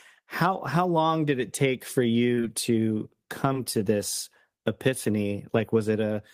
how how long did it take for you to come to this epiphany? Like, was it a